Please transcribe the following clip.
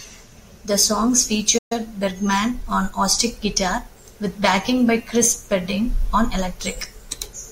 The songs featured Bergmann on acoustic guitar, with backing by Chris Spedding on electric.